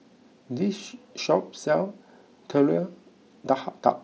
this shop sells Telur Dadah